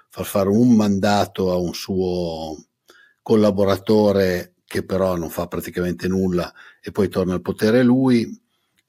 far fare un mandato a un suo collaboratore che però non fa praticamente nulla e poi torna al potere lui